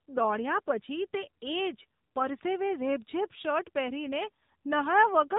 દોડ્યા પછી તે એ જ પરસેવે રેબઝેબ શર્ટ પહેરીને નહાયા વગર